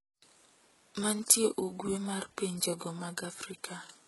Mantie Ugwe mar pinje go mag Afrika,